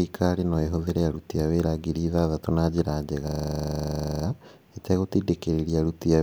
thirikari no ĩhũthĩre aruti a wĩra ngiri ithathatũ na njĩra njega. ĩtegũtindĩkĩrĩria aruti a